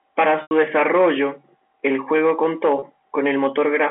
Para su desarrollo, el juego contó con el motor